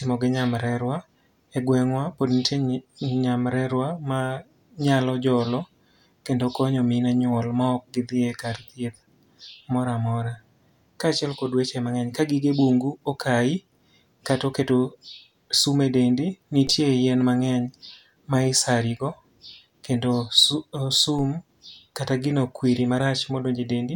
gi nyamrerwa e gweng'wa. Pod nitie nyamrerwa ma nyalo jolo kendo konyo mine nyuol ma ok gidhiye kar thieth mora mora. Kaachiel kod weche mang'eny, ka gige bungu okayi katoketo sum e dendi, nitie yien mang'eny ma isari go. Kendo sum kata gino kwiri marach modonje dendi